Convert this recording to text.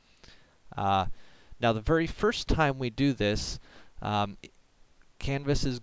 uh, now the very first time we do this, um, Canvas is